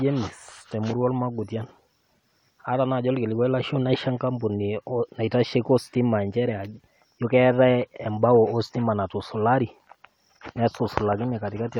James, te mururua Olmagutian, aata naji olkilikuai layeu naisho enkampuni ostima nje ajo keatai embao ostima natusulari, netusulakine kati kati